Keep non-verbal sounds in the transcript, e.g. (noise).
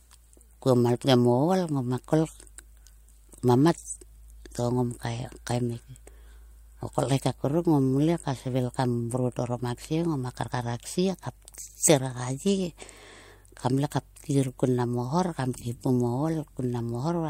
kuo mal pgem o ool. Ngoma kol kmamat to ngom kaem (unintelligible) kaemik. O kolkhek akuruk ngom le ka svil kam mrot orom a ksie ngoma karkar a ksie ka pter ka ye kam le ka ptir kun mo hor kam khipum o ool kun mo hor va